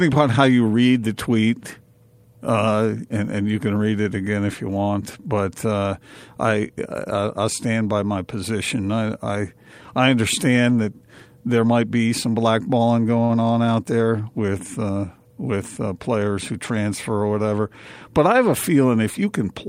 upon how you read the tweet, uh, and and you can read it again if you want. But uh, I, I, I stand by my position. I, I I, understand that there might be some blackballing going on out there with. Uh, with uh, players who transfer or whatever, but I have a feeling if you can